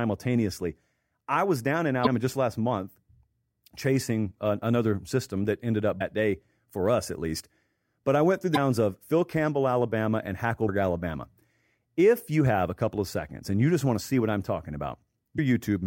simultaneously. I was down in Alabama just last month chasing uh, another system that ended up that day for us at least. But I went through the towns of Phil Campbell, Alabama, and Hackleburg, Alabama. If you have a couple of seconds and you just want to see what I'm talking about, YouTube